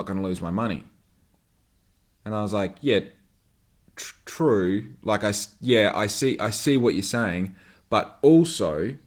going to lose my money. And I was like, yeah, tr- true. Like, I, yeah, I see, I see what you're saying, but also,